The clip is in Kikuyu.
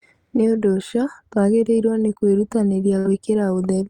Nĩ ũndũ ũcio, twagĩrĩirũo nĩ kwĩrutanĩria gũikĩriĩra ũtheru.